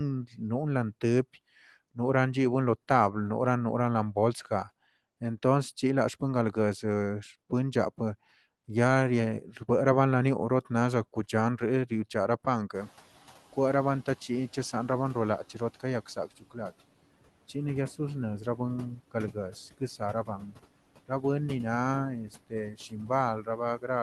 nonla tep norachin nolotab, nora nora lambolsk', entonces chilaguers buex buinchape yaayee rabanlaniuru nazan kuchanree yicharaꞌ panka, kwara bantachi cha ranrabalochiga gueyaksoꞌ chokla chini yasosx yawen kalgall kish araban, rabueni na este shimbar agrara